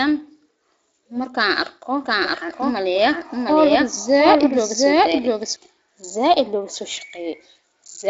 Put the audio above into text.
markaan arko waxaan u marayo hawl hawl. Za'id loogu soo dheeri za'ido su shaqeeyay